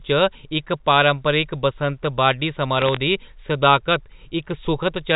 च इस पारंपरिक बसंत बाड्ढी समारोह् दी सदाकत इक सुखद